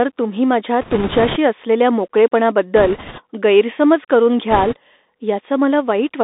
तुम्ही माझ्या तुमच्याशी असलेल्या मोकळेपणाबद्दल गैरसमज करून घ्याल याचं मला वाईट